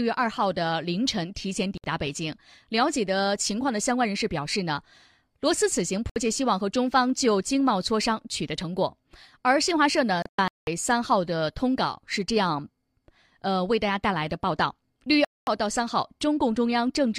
月二号的凌晨提前抵达北京。了解的情况的相关人士表示呢，罗斯此行迫切希望和中方就经贸磋商取得成果。而新华社呢，在三号的通稿是这样，呃，为大家带来的报道。六月号到三号，中共中央政治